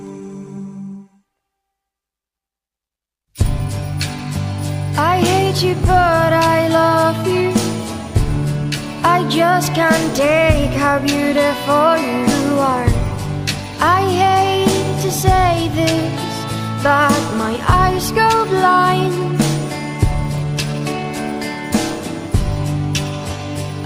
I hate you, but. words can take how beautiful you are. I hate to say this, but my eyes go blind.